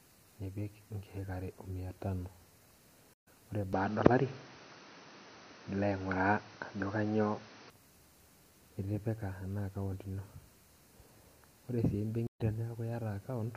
nipik inkeek are omia tano. Ore baada olari, nilo aing'uraa ajo kanyioo itipika ena akaunt ino. Ore si ebenki teneeku yata akaunt,